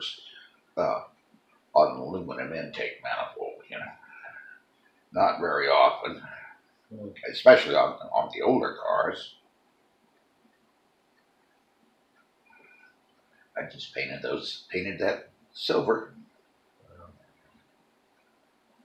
uh, on an aluminum intake manifold, you know, not very often, especially on, on the older cars. I just painted those, painted that silver.